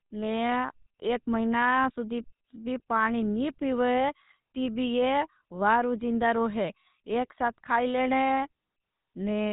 है एक। साथ खाईलेने ने